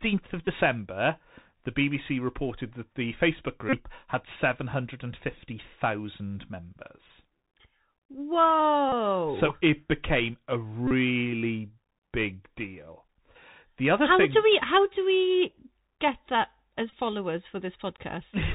of December, the BBC reported that the Facebook group had 750,000 members. Whoa. So it became a really big deal. The other how thing... do we how do we get that as followers for this podcast?